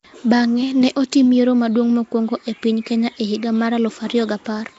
Bang'e, ne otim yiero maduong' mokwongo e piny Kenya e higa mar 2010.